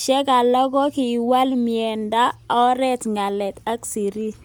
alak kokiwalminendet oret ngalalet ak sirik.